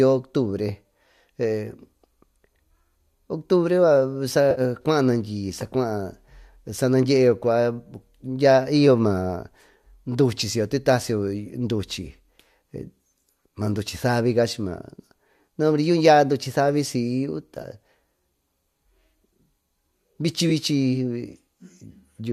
octubre yucua saa cuaa ñandyi saacua saadyeeyo cuaa y yo maa duchi tuitasiyo duchi savi cachi maayo yuu dya duchi savi vichi vichi